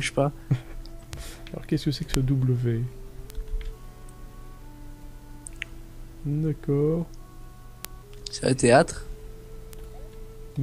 pas Alors, qu'est-ce que c'est que ce W D'accord. C'est un théâtre